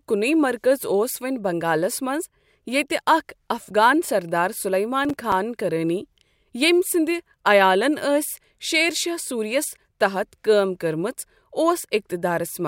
کُنے مرکز اوس وۄنۍ بنگالس منٛز، یتہٕ اکھ افغان سردار سُلیمان خان کرانی، ییٚمۍ سٕنٛدۍ عیالن ٲس شیر شاہ سوری یَس تحَت کٲم کٔرمٕژ اوس اقتدارس